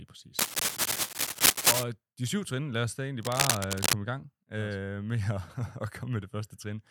præcis. Lige præcis. Og de syv trin, lad os da egentlig bare øh, komme i gang øh, med at, at komme med det første trin,